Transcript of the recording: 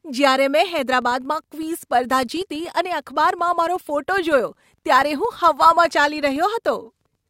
જ્યારે મેં હૈદરાબાદમાં ક્વિઝ સ્પર્ધા જીતી અને અખબારમાં મારો ફોટો જોયો ત્યારે હું હવામાં ચાલી રહ્યો હતો.